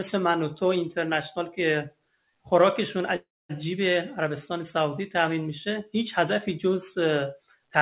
مثل منوتو اینترنشنال که خوراکشون از جیب عربستان سعودی تامین میشه هیچ هدفی جز